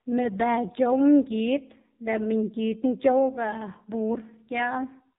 mëꞌbë c̲h̲ow ngid, lëꞌ minngidna c̲h̲owgaꞌ bur giaꞌl.